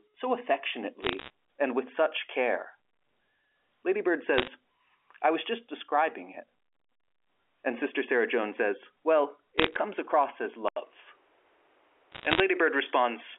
so affectionately and with such care. Lady Bird says, I was just describing it. And Sister Sarah Joan says, Well, it comes across as love. And Lady Bird responds,